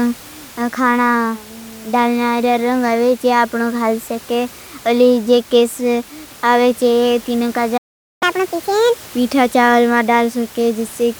खाना डालना र्यार रंग आवेचे। आपनों खाल सके। अलिए जो केस आवेचे। तीनों काजा आपनों पिछेन मिठा चावल मां डाल सके। जिसे